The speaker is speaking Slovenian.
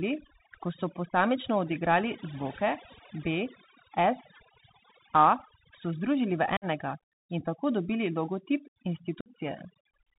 ko so posamično odigrali zvoke b, es, a, so združili v enega in tako dobili logotip institucije.